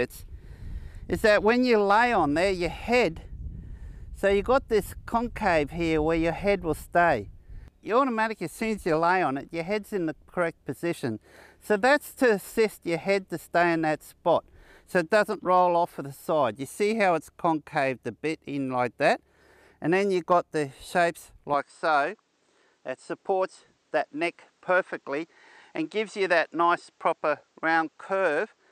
is that when you lay on there, your head, so you've got this concave here where your head will stay. You automatically, as soon as you lay on it, your head's in the correct position. So that's to assist your head to stay in that spot so it doesn't roll off to the side. You see how it's concaved a bit in like that? And then you've got the shapes like so, it supports that neck perfectly and gives you that nice proper round curve